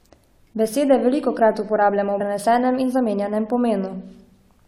Besede velikokrat uporabljamo v prenesenem in zamenjanem pomenu.